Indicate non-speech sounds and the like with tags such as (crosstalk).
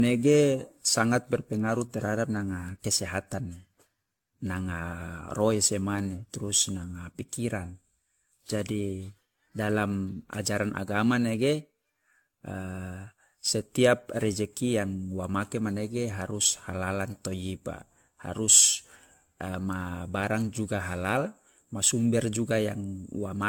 manege sangat berpengaruh terhadap nanga kesehatan, nanga roese mane, trus nanga pikiran. Jadi dalam ajaran agama manege (hesitation) setiap rejeki yang wa make manege harus halalan thoiyibah, harus (hesitation) ma barang juga halal, ma sumber juga yang wa